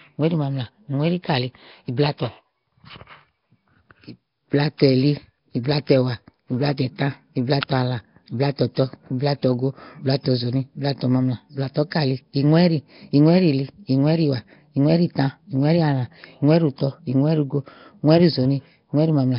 ìŋúéɖìùmaamlà, ìŋúéɖìúkàli. ìblatɔ̀, ìblatɔ̀ìli, ìblatɔ̀ìwà, ìblatɔ̀ìtã, ìblatɔ̀àlã, ìblatɔ̀ùtɔ, ìblatɔ̀ugo, ìblatɔ̀ùzòòni, ìblatɔ̀ùmaamlà, ìblatɔ̀úkàli, ìŋúɛ́ɖì, ìŋúɛ́ɖììli, ìŋúɛ́ɖììwà, ìŋúɛ́ɖììtã, ìŋúɛ́ɖìàlã, ìŋúɛ́ɖìùtɔ, ìŋúɛ́ɖìugo, ìŋúɛ́ɖìùzòòni, ìŋúɛ́ɖìùmaamlà,